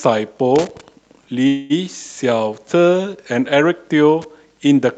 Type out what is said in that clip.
Sai Por Lee Seow Ser and Eric Teo in the